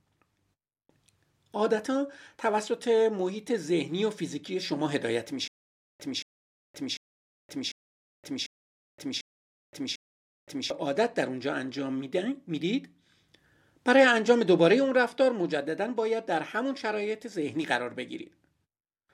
عادتا توسط محیط ذهنی و فیزیکی شما هدایت میشن. عادت در اونجا انجام میدید برای انجام دوباره اون رفتار مجددا باید در همون شرایط ذهنی قرار بگیرید.